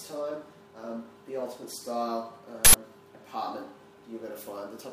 time, um, the ultimate style um, apartment you're going to find, the top